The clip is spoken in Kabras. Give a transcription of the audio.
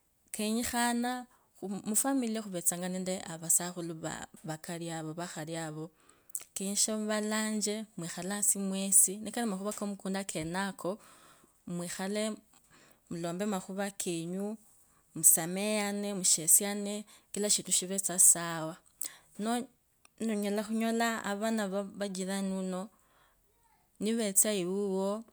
Kenyekhali, mufamili khuvetsanga nende avasakhulu va. vokali vakhale avo, kenyeshe muvalache mukhore asi mwesi, nikali amakhuva kamumunda kenako, mwikhale, mwilombe makhura kenu, msamehane mwushesiane, kila shindu shire isa sawa onyala khunyola avana vajirani uno nivetsa iwuwo